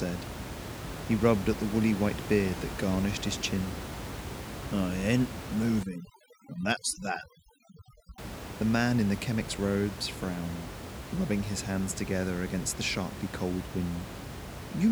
said. He rubbed at the woolly white beard that garnished his chin. I ain't moving, and that's that. The man in the chemic's robes frowned, rubbing his hands together against the sharply cold wind. You